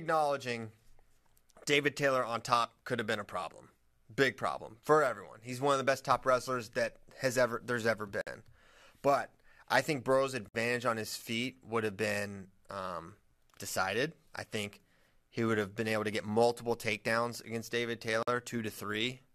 acknowledging David Taylor on top could have been a problem. Big problem for everyone. He's one of the best top wrestlers that has ever there's ever been. But I think Bro's advantage on his feet would have been um, decided. I think he would have been able to get multiple takedowns against David Taylor, two to three.